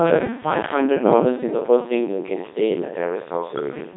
five hundred Singapore Sing you can stay in the terrace house already